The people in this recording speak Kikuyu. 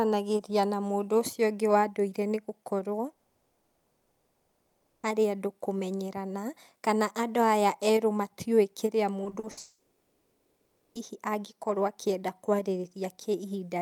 maranagĩria na mũndũ ũcio ũngĩ wa ndũire nĩ gũkorwo, harĩ andũ kũmenyerana kana andũ aya erũ matiũĩ kĩrĩa mũndũ ũcio hihi angĩkorwo akĩenda kwarĩrĩria kĩ ihinda